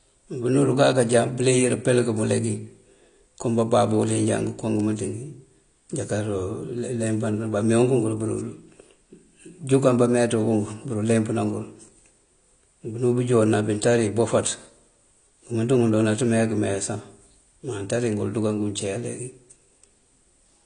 bënú duka kajá abëleyir pelëk buŋ leegi. Kom bababú wëli njá wuŋ ngëko ngëmënţ já kadúu leempan, bamee wunk ngul bëdujúkan bameeţ bukunk buru leempëna ngul. Bënú bëjon ná bënţari bofaţ, ngëmënţ nguŋ doonaţ meyá këmeyá sá má nţari ngul duka nguŋ cíya leegi.